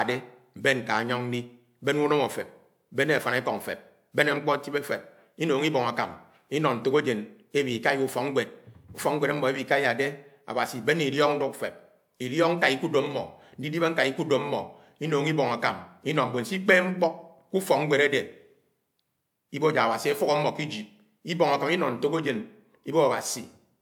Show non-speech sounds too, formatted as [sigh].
m̃bèn ka ñyòng ñlí. Bèné ùnọmọ fèb, bàné àfánèkóng fèb, bèné ñkpontibe féb, ìnùngọ ibóng àkám ino ntokajen ewikàyá ùfọknwef, ùfọkñwed àmọ ewikáyádé Áwàsi bene ilide ndúk feb, iliok ñká ikúdé amọ, ñdidibé ñká ìkùdé ámmo inùng, ibing akam inọ mbòn sikpéb ñkpọ kù-ùfokñwed adé [hesitation] iwo yàk Áwasi afùk àmmọ kiyip, ibóng àkàm inọ ñtok àjen iwo Awasi